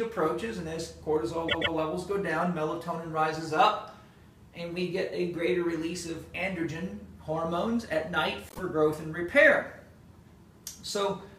approaches and as cortisol levels go down melatonin rises up and we get a greater release of androgen hormones at night for growth and repair so